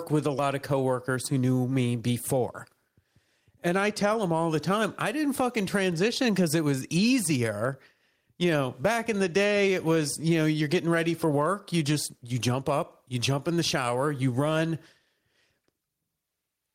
with a lot of coworkers who knew me before. And I tell them all the time, I didn't fucking transition because it was easier. You know, back in the day, it was, you know, you're getting ready for work. You just, you jump up, you jump in the shower, you run.